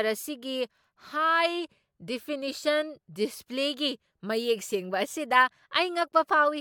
ꯑꯁꯤꯒꯤ high definition ꯗꯤꯁꯄ꯭ꯂꯦꯒꯤ ꯃꯌꯦꯛ ꯁꯦꯡꯕ ꯑꯁꯤꯗ ꯑꯩ ꯉꯛꯄ ꯐꯥꯎꯏ꯫